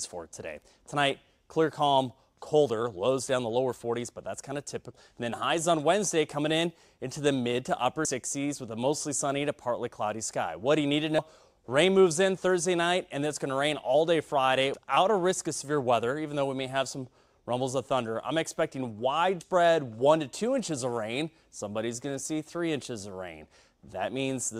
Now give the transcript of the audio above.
for today. Tonight, clear, calm, colder, lows down the lower 40s, but that's kind of typical. And then highs on Wednesday coming in into the mid to upper 60s with a mostly sunny to partly cloudy sky. What do you need to know? Rain moves in Thursday night, and it's going to rain all day Friday without a risk of severe weather, even though we may have some rumbles of thunder. I'm expecting widespread one to two inches of rain. Somebody's going to see three inches of rain. That means this